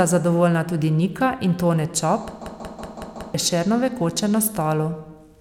zadovoljna tudi Nika in Tone Čop, Prešernove koče na Stolu.